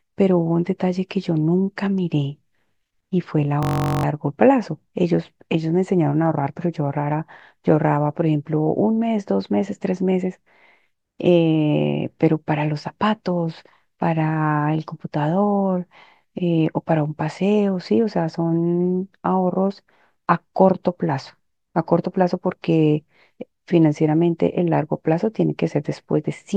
pero hubo un detalle que yo nunca miré. Y fue el ahorro largo plazo. Ellos, ellos me enseñaron a ahorrar, pero yo ahorrara, yo ahorraba, por ejemplo, un mes, dos meses, tres meses eh, pero para los zapatos, para el computador eh, o para un paseo, sí, o sea, son ahorros a corto plazo, a corto plazo porque financieramente el largo plazo tiene que ser después de